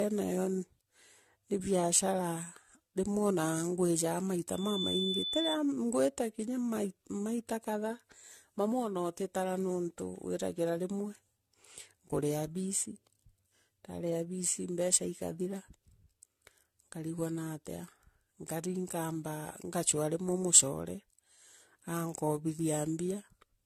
ii nayo ni biashara rimwe ona ngojaa maito mamaingi, tiria ngwite kinya maita fadhaa, mamwe ona utitura nonto withagira rimwe, ukurea bici, ndarea bici mbeea ikathira nkrigwa natea nkathii nkamba ngachoa rimwe mucore aankobithia mbia